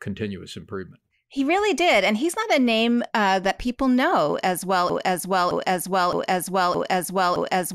continuous improvement. He really did. And he's not a name uh, that people know as well